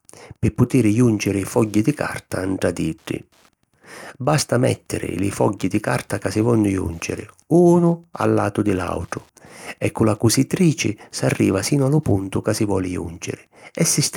pi putiri jùnciri fogghi di carta ntra d’iddi. Basta mèttiri li fogghi di carta ca si vonnu jùnciri, unu a latu di l’àutru e cu la cusitrici s'arriva sinu a lu puntu ca si voli jùnciri e si